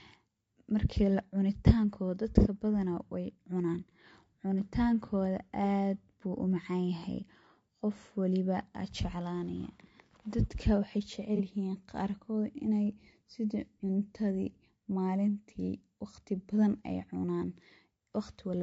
marki cunitankoda dadka badana wey cunaan oo aad bu umacanyahay qof walba jeclanaya. Dadka wexey jecelyihin qarkoda inii sida cuntadi malinki waqti walbo ey cunaan.